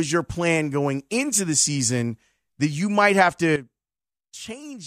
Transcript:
was your plan going into the season, that you might have to change